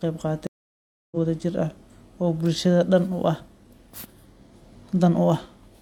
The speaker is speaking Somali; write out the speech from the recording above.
qeyb qaatay wadajir ah oo bulshada dan u ah.